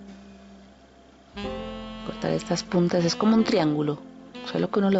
Cortar estas puntas es como un triángulo, solo que uno